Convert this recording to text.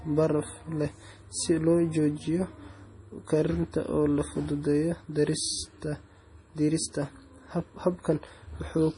baraf leh si loo joojiyo karinta oo loo fududeeyo diirista. Habkan wuxuu